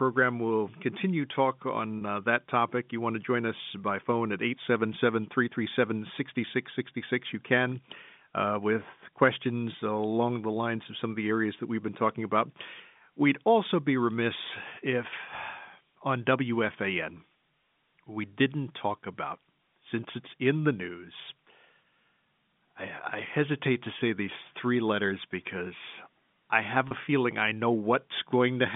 program. We'll continue talk on uh, that topic. You want to join us by phone at 877 337 6666. You can. Uh, with questions along the lines of some of the areas that we've been talking about. We'd also be remiss if on WFAN we didn't talk about, since it's in the news, I, I hesitate to say these three letters because I have a feeling I know what's going to